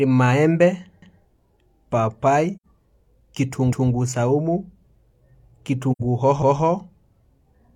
irmaembe, papai, kitunkuu saumu, kitunkuu hoho,